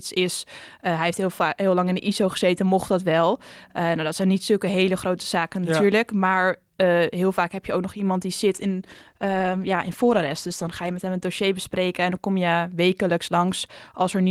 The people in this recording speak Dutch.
iets is, eh, hij heeft heel, heel lang in de ISO gezeten, mocht dat wel. Eh, nou, dat zijn niet zulke hele grote zaken natuurlijk. Ja. Maar eh, heel vaak heb je ook nog iemand die zit in, ehm, ja, in voorarrest. Dus dan ga je met hem het dossier bespreken en dan kom je wekelijks langs als er